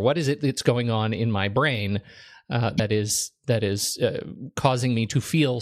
What is it that's going on in my brain uh, that is that is causing me to feel